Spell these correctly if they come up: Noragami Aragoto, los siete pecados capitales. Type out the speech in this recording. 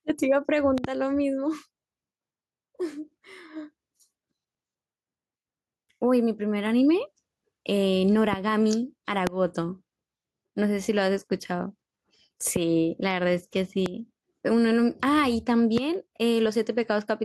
Yo te iba a preguntar lo mismo. Uy, mi primer anime, eh, Noragami Aragoto. No sé si lo has escuchado. Sí, la verdad es que sí. Uno no- Ah, y también eh, los siete pecados